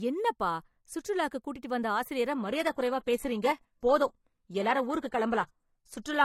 என்னப்பா சுற்றுலாக்கு கூட்டிட்டு வந்த ஆசிரியர மரியாதைக் குறைவா பேசுறீங்க. போதும் எல்லாரும் ஊருக்கு கிளம்பலாம். சுற்றுலா